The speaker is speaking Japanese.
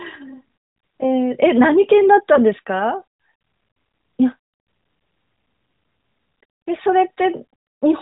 えーえ、何犬だったんですかいや、え、それって日